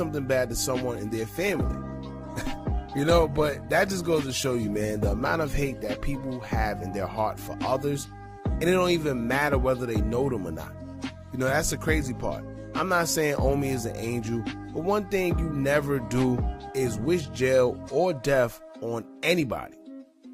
something bad to someone in their family. You know, but that just goes to show you, man, the amount of hate that people have in their heart for others, and it don't even matter whether they know them or not. You know, that's the crazy part. I'm not saying Omi is an angel, but one thing you never do is wish jail or death on anybody.